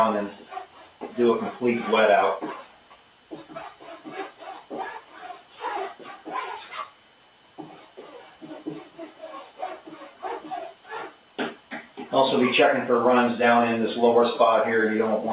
and do a complete wet out. Also be checking for runs down in this lower spot here. You don't want